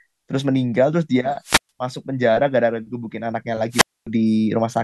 terus meninggal, terus dia masuk penjara gara-gara gebukin anaknya lagi di rumah